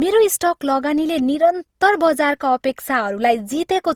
मेरो स्टक लगानीले निरन्तर बजारका अपेक्षाहरूलाई जितेको